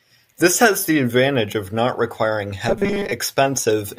This has the advantage of not requiring heavy, expensive